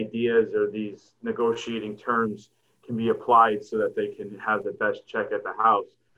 ideas or these negotiating terms can be applied so that they can have the best check at the house.